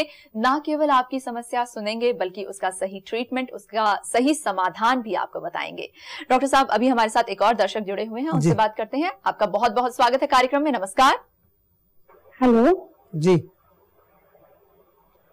ना केवल आपकी समस्या सुनेंगे बल्कि उसका सही सही ट्रीटमेंट उसका सही समाधान भी आपको बताएंगे डॉक्टर साहब अभी हमारे साथ एक और दर्शक जुड़े हुए हैं उनसे बात करते हैं आपका बहुत बहुत स्वागत है कार्यक्रम में नमस्कार हेलो जी